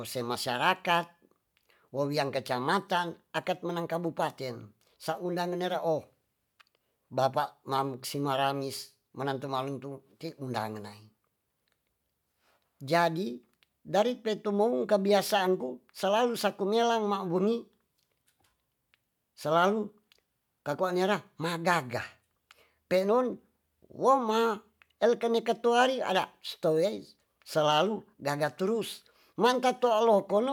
se masyarakat so wiang kecamatan akat menang kabupaten sa undangan nera o bapa mamksi maramis menam tumaluntung ti undangan nai jadi dari pe tumo ung kabiasaan ku salalu sakumelang ma buni salalu ka koa nyera ma gaga penon wo ma elek ke tuari ada setowei selalu gaga turus man tatu alokono